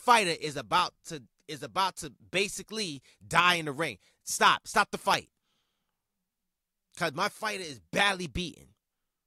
fighter is about to is about to basically die in the ring. Stop, stop the fight because my fighter is badly beaten.